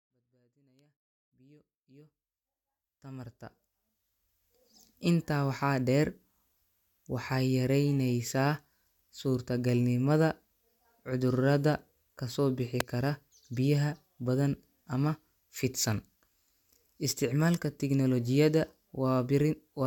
badbaadinaya biyo iyo tamarba. Intaa waxaa dheer, waxaay yareyneysaa suurtagalnimada cudurrada kasoo bixi kara biyaha badan ama fidsan. Isticmaalka tignoolajiyada waa birin